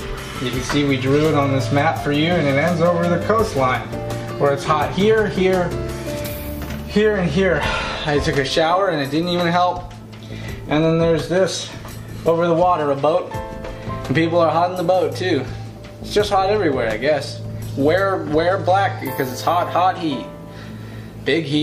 You can see we drew it on this map for you and it ends over the coastline where it's hot here, here, here, and here. I took a shower and it didn't even help. And then there's this over the water, a boat People are hot in the boat too. It's just hot everywhere, I guess. Wear wear black because it's hot, hot heat. Big